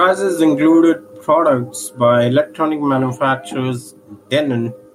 Prizes included products by electronics manufacturer Denon.